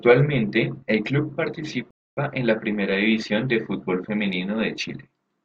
Actualmente, el club participa en la Primera División de fútbol femenino de Chile.